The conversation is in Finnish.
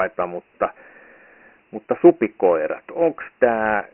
haeta, mutta, mutta supikoirat, onko tämä